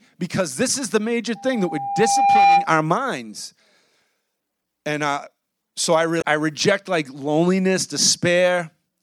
Because this is the major thing that we're disciplining our minds. And uh, so I, re- I reject like loneliness, despair,